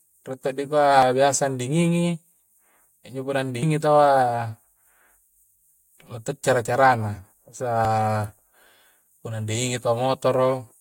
rie to dikua biasa andingini he injo punna dingini taua la ada to cara-caranna biasa punna dihiningi motoro